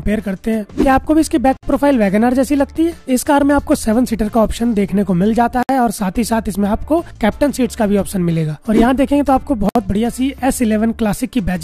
compare करते हैं क्या आपको भी इसकी बैक प्रोफाइल वैगन आर जैसी लगती है इस कार में आपको सेवन सीटर का ऑप्शन देखने को मिल जाता है और साथ ही साथ इसमें आपको कैप्टन सीट का भी ऑप्शन मिलेगा और यहाँ देखेंगे तो आपको बहुत बढ़िया सी एस क्लासिक की बैचिंग